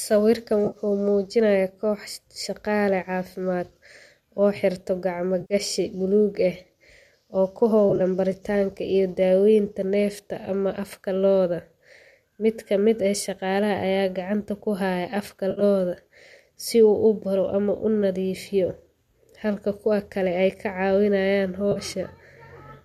Sawiirkaan wuxuu mujinaaya koox shaqaala cafimaad, oo xirtay gacmo gashi buluug ah, oo kuhoolan baaritanka ama daawenta neefta ama afka looda, mid kamid ah shaqaala ayaa gacanta kuhaaya afka looda, si uu ubaaro ama unadiifiyo, halka kuwa kale aay ka caawinayaan howsha,